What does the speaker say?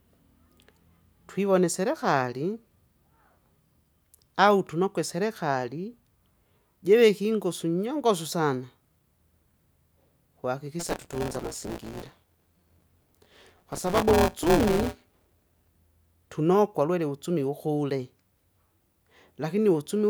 twiwoni selehali, au tunuge selehali, jove hingusu nyongosu sana, kwakikisa tutunse masingira. Kwasababu wudzumi, tuno gwalele wudzumi wukhule, lakini wudzumi